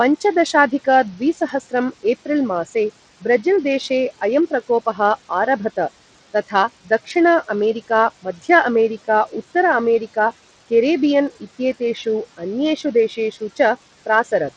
पञ्चदशाधिक द्विसहस्रं एप्रिल् मासे ब्रज़िल् देशे अयं प्रकोपः आरभत, तथा दक्षिण अमेरिका, मध्य अमेरिका, उत्तर अमेरिका, केरिबियन् इत्येतेषु अन्येषु देशेषु च प्रासरत्।